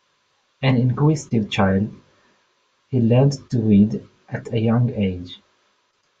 An inquisitive child, he learned to read at a young age.